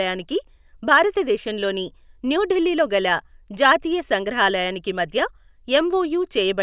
భారతదేశంలోని న్యూ ఢిల్లీలోగల జాతీయ సంగ్రహాలయానికి మధ్య ఎమ్ఒయు